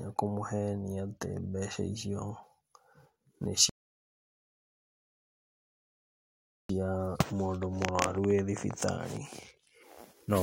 kũmũhenia atĩ mbeca icio nĩcia mũndũ mũrũaru wĩ thibitarĩ no